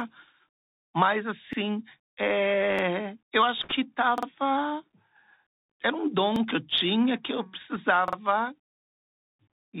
Mas assim, é... eu acho que estava Era um dom que eu tinha que eu precisava.